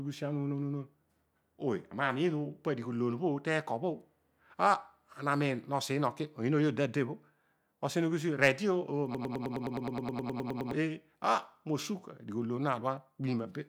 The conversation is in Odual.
ughi usi uunon wunon ooy opo adighololool obho teekobho ah ana miin nosiin oki oyiin ooy odi tade bho. readyo nesdy o maar p eh ah nosugh adighololool na dua kpini apel